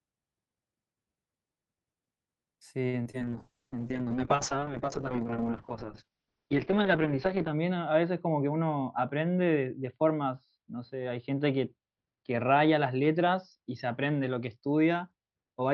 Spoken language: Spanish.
sí, entiendo, entiendo. Me pasa, me pasa también con algunas cosas. Y el tema del aprendizaje también a a veces como que uno aprende de, de formas, no sé, hay gente que, que raya las letras y se aprende lo que estudia, o